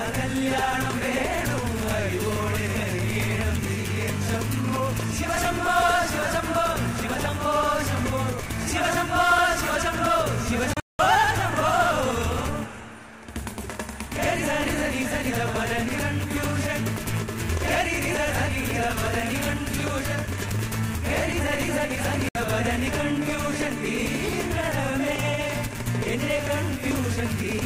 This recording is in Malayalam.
മദനി കൺഫ്യൂഷൻ മദനി കൺഫ്യൂഷൻ മദനി കൺഫ്യൂഷൻ തീരണമേ എന്റെ കൺഫ്യൂഷൻ